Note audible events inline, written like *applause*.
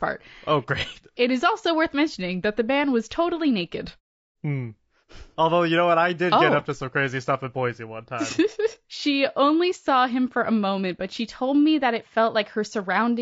part. Oh, great. It is also worth mentioning that the man was totally naked. Hmm. Although, you know what? I did oh. get up to some crazy stuff at Boise one time. *laughs* she only saw him for a moment, but she told me that it felt like her surroundings